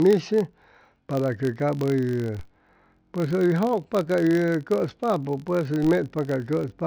mishi para que cap hʉy pues hʉy jʉcpa cay cʉspapʉ pues hʉy mechpa cay cʉspapʉ